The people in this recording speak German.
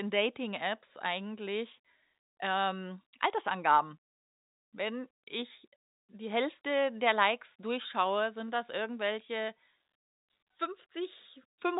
in Dating-Apps eigentlich ähm, Altersangaben? Wenn ich die Hälfte der Likes durchschaue, sind das irgendwelche 50,